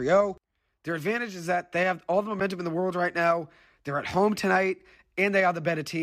0. Their advantage is that they have all the momentum in the world right now. They're at home tonight and they are the better